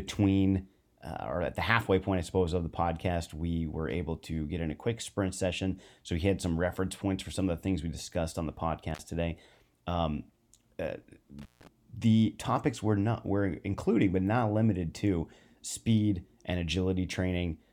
between uh, or at the halfway point, I suppose, of the podcast, we were able to get in a quick sprint session. So he had some reference points for some of the things we discussed on the podcast today. Um, uh, the topics were not were including, but not limited to speed and agility training,